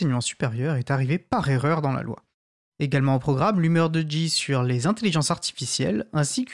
l'enseignement supérieur est arrivée par erreur dans la loi. Également au programme, l'humeur de G sur les intelligences artificielles ainsi